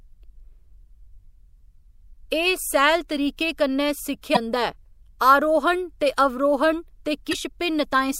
एह्‌‌ सैह्‌ल तरीके कन्नै सिक्खेआ जंदा ऐ आरोहण ते अवरोहण ते किश भिन्नताएं